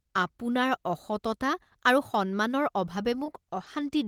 আপোনাৰ অসততা আৰু সন্মানৰ অভাৱে মোক অশান্তি